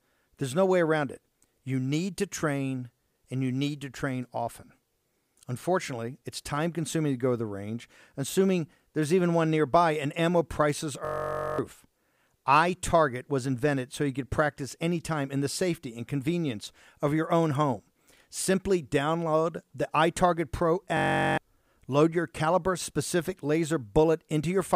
There's no way around it. You need to train, and you need to train often. Unfortunately, it's time consuming to go to the range, assuming there's even one nearby, and ammo prices are roof. iTarget was invented so you could practice anytime in the safety and convenience of your own home. Simply download the iTarget Pro app, load your caliber specific laser bullet into your